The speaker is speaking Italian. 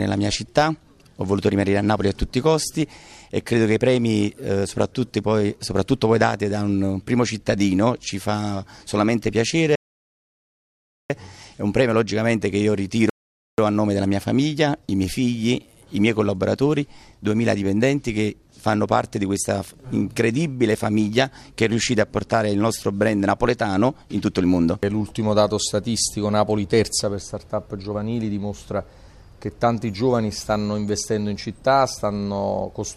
nella mia città, ho voluto rimanere a Napoli a tutti i costi e credo che i premi, eh, soprattutto, poi, soprattutto poi dati da un primo cittadino, ci fa solamente piacere. È un premio logicamente che io ritiro a nome della mia famiglia, i miei figli, i miei collaboratori, 2000 dipendenti che fanno parte di questa incredibile famiglia che è riuscita a portare il nostro brand napoletano in tutto il mondo. L'ultimo dato statistico, Napoli terza per start-up giovanili, dimostra che tanti giovani stanno investendo in città, stanno